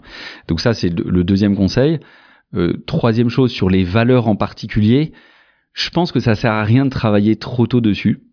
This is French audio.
Donc ça c'est le deuxième conseil. troisième chose sur les valeurs en particulier, je pense que ça sert à rien de travailler trop tôt dessus.